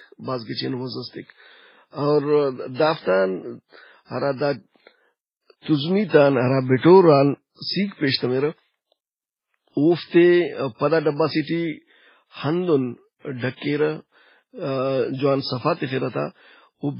بھاز گچینو مزہس تیک۔ اور دافت ان ہرادا تُزمی دانا ہرا بٹوران سِیک پیش تمرہ۔ اوفتے پدا ڈبہ سے ٹی ہندن ڈھکرہ جوان صفا تخرہ تا او